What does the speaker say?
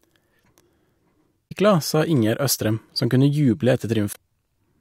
innvikla sa Ingjerd Østrem, som kunne juble etter triumfen.